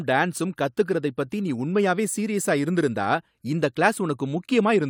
டான்ஸும் கத்துக்குறதைப் பத்தி நீ உண்மையாவே சீரியஸா இருந்திருந்தா இந்த கிளாஸ் உனக்கு முக்கியமா